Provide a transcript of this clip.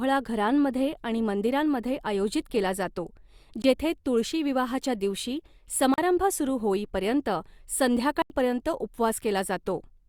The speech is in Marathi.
घरांमध्ये आणि मंदिरांमध्ये आयोजित केला जातो जेथे तुळशी विवाहाच्या दिवशी समारंभ सुरू होईपर्यंत संध्याकाळपर्यंत उपवास केला जातो.